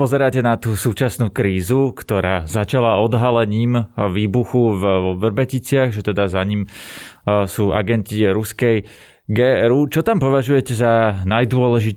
pozeráte na tú súčasnú krízu, ktorá začala odhalením výbuchu v Vrbeticiach, že teda za ním e, sú agenti ruskej GRU, čo tam považujete za najdôležitejší